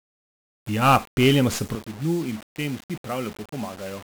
Ja, peljemo se proti dnu in pri tem vsi prav lepo pomagajo.